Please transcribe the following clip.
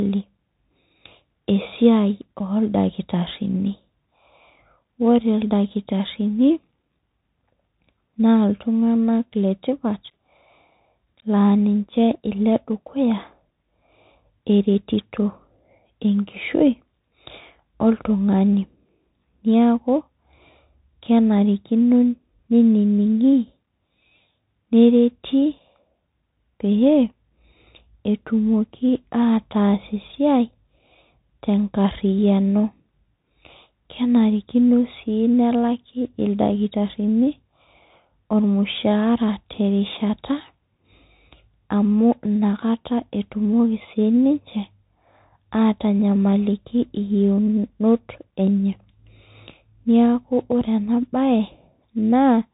esiai oo ildakitarini. Ore ildakitarini naa iltung'ana le tipat naa ninche iledukuya eretito enkishui oltung'ani. Niaku kenarikino ninining'i nereti pee etumokii ataas esiai tenkariani. Kenarikino sii nelaki ildakitarini ormushara te rishata amu inakata etumoki sii ninche atanyamaliki iyeunot enye. Niaku ore ena baye naa